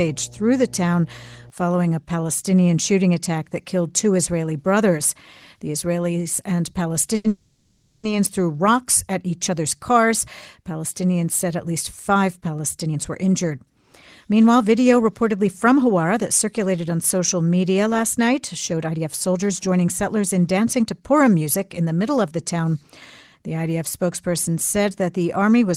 through the town following a Palestinian shooting attack that killed two Israeli brothers. The Israelis and Palestinians threw rocks at each other's cars. Palestinians said at least five Palestinians were injured. Meanwhile, video reportedly from Hawara that circulated on social media last night showed IDF soldiers joining settlers in dancing to Purim music in the middle of the town. The IDF spokesperson said that the Army was